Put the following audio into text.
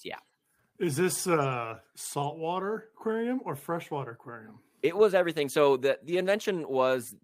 Yeah. Is this a uh, saltwater aquarium or freshwater aquarium? It was everything. So the the invention was